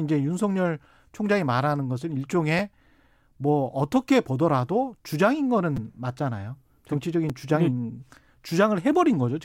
이제 윤석열 총장이 말하는 것은 일종의 뭐 어떻게 보더라도 주장인 거는 맞잖아요. 정치적인 주장인 주장을 해버린 거죠